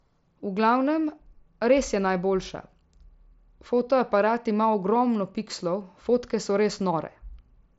V glavnem, res je najboljša, fotoaparat ima ogromno pikslov, fotke so res nore.